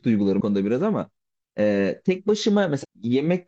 duygularım konuda biraz ama e, tek başıma mesela yemek